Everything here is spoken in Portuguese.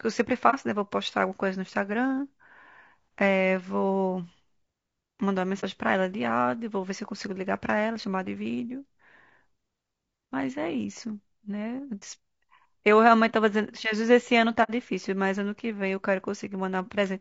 eu sempre faço, né? Vou postar alguma coisa no Instagram. É, vou mandar uma mensagem pra ela de áudio. Vou ver se eu consigo ligar pra ela, chamar de vídeo. Mas é isso, né? Eu disse- eu realmente tava dizendo, Jesus, esse ano tá difícil, mas ano que vem eu quero conseguir mandar um presente